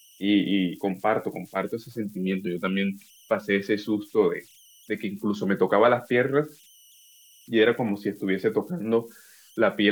Y, y comparto, comparto ese sentimiento. Yo también pasé ese susto de, de que incluso me tocaba las piernas y era como si estuviese tocando la piel